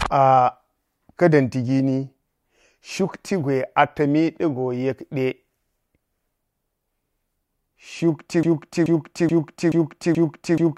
ka̱ da̱nti gini shukti gwe a ta̱mi ɗa̱ go yekde-shukti